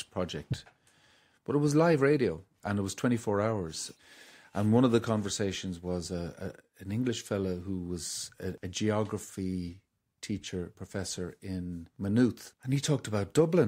project. But it was live radio and it was 24 hours. And one of the conversations was a, a, an English fellow who was a, a geography teacher, professor in Maynooth. And he talked about Dublin.